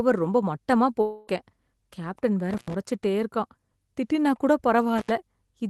Over ரொம்ப மட்டமாப் போட்டிருக்கேன். கேப்டன் வேற முறைச்சிட்டே இருக்கான். திட்டினாக் கூட பரவால்ல.